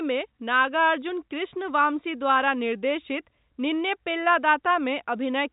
नागार्जुन कृष्ण वामसी द्वारा निर्देशित 'निन्ने पेल्लादाता' मे अभिनय